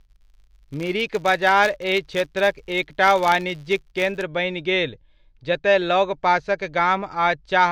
मिरिक बजार एहि क्षेत्रक एकटा वाणिज्यिक केन्द्र बनि गेल जतय लगपासक गाम आ चाह